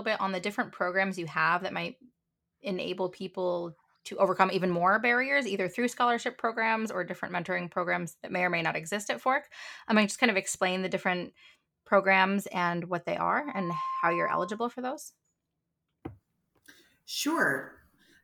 bit on the different programs you have that might enable people to overcome even more barriers, either through scholarship programs or different mentoring programs that may or may not exist at Fork. I um, might just kind of explain the different programs and what they are and how you're eligible for those. Sure.